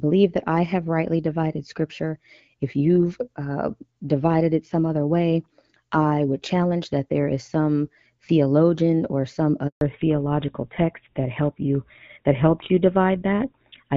believe that I have rightly divided scripture. If you've uh, divided it some other way, I would challenge that there is some theologian or some other theological text that help you that helped you divide that. I